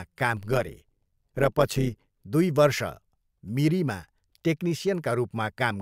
काम गरे, र पछि दुई वर्ष मिरीमा टेक्निसियनका रूपमा काम